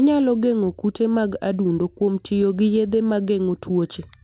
Inyalo geng'o kute mag adundo kuom tiyo gi yedhe ma geng'o tuoche.